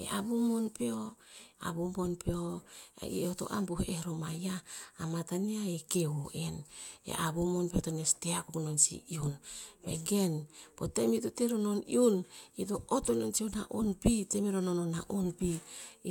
E avu mon peo, avu mon peo e i, eoto abuh eh romaiah, amatania he keho en. E avu mon peo to nes te akuk onon sih iun. Vegen po tem ito te ronon iun, ito ot onon sih o na'on pi, temeronon o na'on pi.